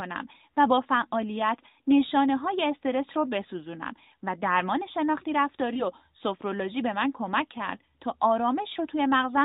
کنم و با فعالیت نشانه های استرس رو بسوزونم و درمان شناختی رفتاری و سفرولوژی به من کمک کرد تا آرامش رو توی مغزم